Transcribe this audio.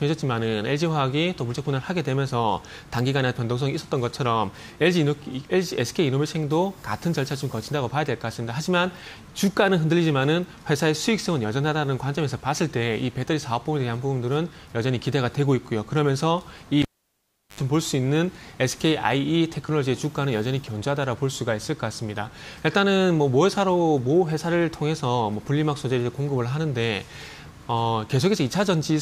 말씀하셨지만은 LG화학이 또 물적 분할 하게 되면서 단기간에 변동성이 있었던 것처럼 LG, 이노, LG SK 이노베이션도 같은 절차좀 거친다고 봐야 될 것 같습니다. 하지만 주가는 흔들리지만은 회사의 수익성은 여전하다는 관점에서 봤을 때 이 배터리 사업 부분에 대한 부분들은 여전히 기대가 되고 있고요. 그러면서 이 좀 볼 수 있는 SK IE 테크놀로지의 주가는 여전히 견조하다라볼 수가 있을 것 같습니다. 일단은 뭐 모회사로 모회사를 통해서 뭐 분리막 소재를 공급을 하는데 어, 계속해서 2차 전지